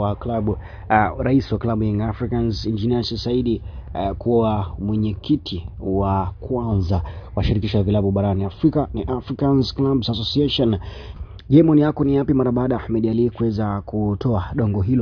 wa klabu uh, rais wa klabu Young Africans Engineers Saidi uh, kuwa mwenyekiti wa kwanza wa shirikisho la vilabu barani Afrika ni Africans Clubs Association Je, maoni yako ni yapi mara baada ya Ahmed Ally kuweza kutoa dongo hilo